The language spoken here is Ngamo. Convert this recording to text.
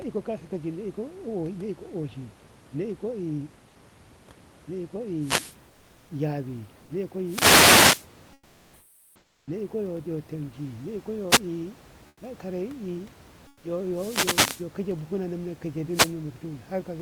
na iko oshi na iko na iko eh na iko eh yawi na iko ey yo tamshi na iko kare buhuna na kajenato har kasi